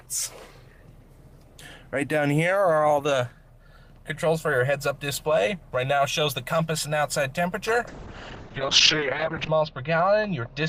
Right down here are all the controls for your heads-up display. Right now shows the compass and outside temperature. You can also show your average miles per gallon, your